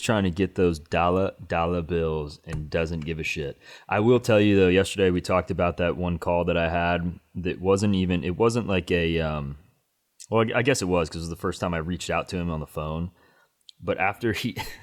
trying to get those dollar dollar bills and doesn't give a shit. I will tell you though, yesterday we talked about that one call that I had that wasn't even it wasn't like a um well I guess it was because it was the first time I reached out to him on the phone. But after he